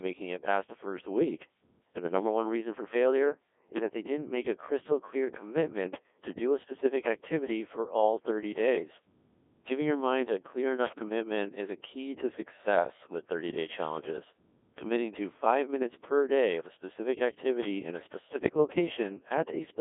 making it past the first week. And the number one reason for failure is that they didn't make a crystal clear commitment to do a specific activity for all 30 days. Giving your mind a clear enough commitment is a key to success with 30 day challenges. Committing to five minutes per day of a specific activity in a specific location at a